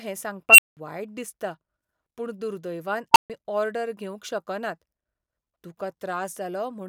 हें सांगपाक वायट दिसता, पूण दुर्दैवान ऑर्डर घेवंक शकनात. तुका त्रास जालो म्हूण